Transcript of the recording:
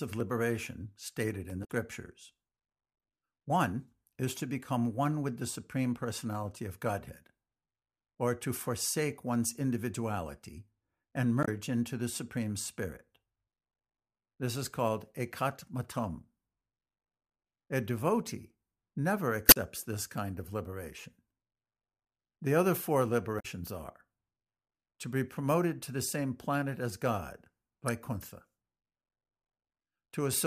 of liberation stated in the scriptures. One is to become one with the Supreme Personality of Godhead, or to forsake one's individuality and merge into the Supreme Spirit. This is called ekatmatam. A devotee never accepts this kind of liberation. The other four liberations are to be promoted to the same planet as God, Vaikuntha, to